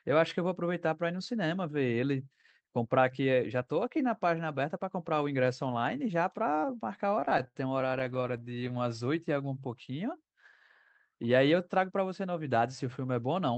Eu acho que eu vou aproveitar para ir no cinema ver ele, comprar aqui. eh, Já tô aqui na página aberta para comprar o ingresso online já para marcar o horário. Tem um horário agora de umas oito e algum pouquinho. E aí eu trago para você novidades se o filme é bom ou não,